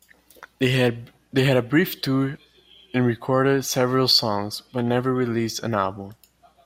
They had a brief tour and recorded several songs, but never released an album.